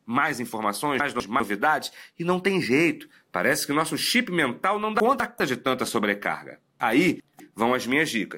mais informações, mais novidades e não tem jeito. Parece que o nosso chip mental não dá conta de tanta sobrecarga. Aí vão as minhas dicas.